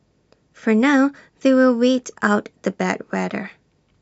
for now they will wait out the bad weather